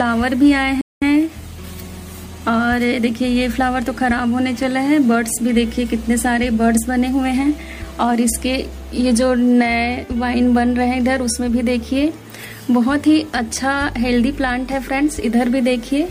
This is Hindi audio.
फ्लावर भी आए हैं और देखिए ये फ्लावर तो ख़राब होने चला है बर्ड्स भी देखिए कितने सारे बर्ड्स बने हुए हैं और इसके ये जो नए वाइन बन रहे हैं इधर उसमें भी देखिए बहुत ही अच्छा हेल्दी प्लांट है फ्रेंड्स इधर भी देखिए